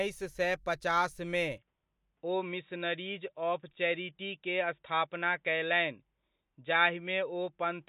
सए पचासमे, ओ मिशनरीज ऑफ चैरिटी के स्थापना कयलनि, जाहिमे ओ पन्थक